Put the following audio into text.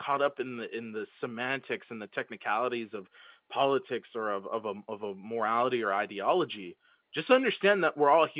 caught up in the in the semantics and the technicalities of politics or of, of a of a morality or ideology. Just understand that we're all